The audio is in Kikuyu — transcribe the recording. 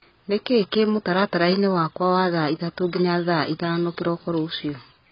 nĩ kĩĩ kĩ mũtaratara-inĩ wakwa wa thaa ithatũ nginya thaa ithano kĩroko rũciũ